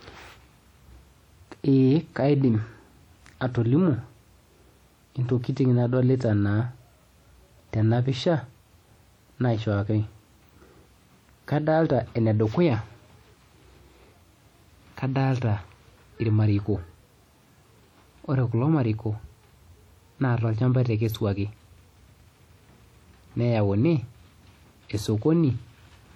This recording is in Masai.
Eeh kaidiim atolimuu ntokitin nadolita naa tena pishaa naishooki. Kadolita ene dukuya kadolita ilmarekoo kore kuloo ilmarekoo naa to lchambaa etekesuaki neyauni esokoni